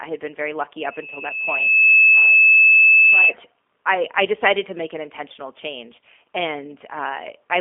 I had been very lucky up until that point. Um, but I, I, decided to make an intentional change and uh, I